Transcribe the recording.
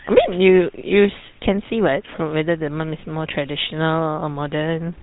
I mean you you can see what from whether the mum is more traditional or modern